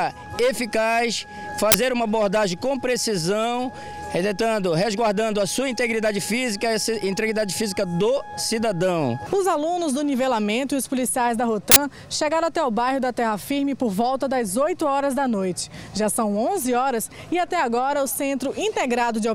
eficaz, fazer uma abordagem com precisão Entretanto, resguardando a sua integridade física e a integridade física do cidadão. Os alunos do nivelamento e os policiais da Rotan chegaram até o bairro da Terra Firme por volta das 8 horas da noite. Já são 11 horas e até agora o Centro Integrado de